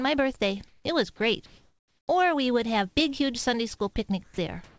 my birthday. It was great. Or we would have big, huge Sunday school picnics there.